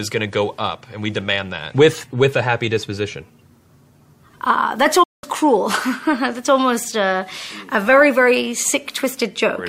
is going to go up, and we demand that with with a happy disposition. Uh, that's almost cruel. that's almost a very, very sick, twisted joke.